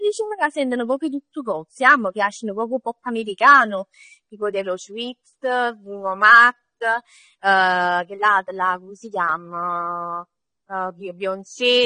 Dicimm ca sento nu poc 'e tutt cose ja, m' piace nu poc 'o pop americano tipo Taylor Swift, Bruno Mars, chellata là, comm s' chiamm? Beyoncé,